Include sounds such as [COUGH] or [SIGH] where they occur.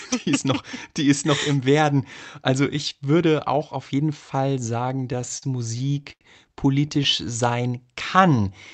[LAUGHS] Die ist noch, die ist noch im Werden. Also ich würde auch auf jeden Fall sagen, dass Musik politisch sein kann.